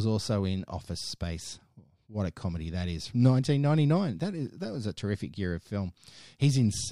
also in Office Space. What a comedy that is. From 1999. That, is, that was a terrific year of film. He's in